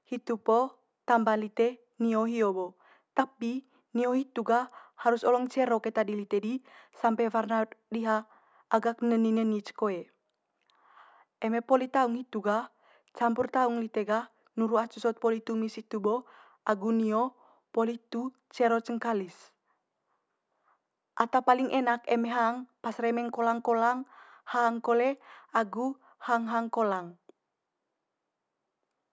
hitu po tamba lite nio hio bo. Tapi nio hitu gah harus olong ccero keta di lite di sampe warna diha agak neni neni ce koe. Eme poli taung hitu gah campur taung lite gah nuru acu sot poli tumis situ bo agu nio poli hitu cero cengkalis. Ata paling enak eme hang pas remeng kolang kolang hang kole agu hang hang kolang.